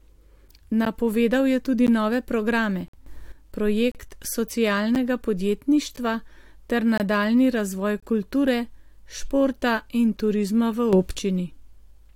Napovedal je tudi nove programe, projekt socialnega podjetništva ter nadaljnji razvoj kulture, športa in turizma v občini.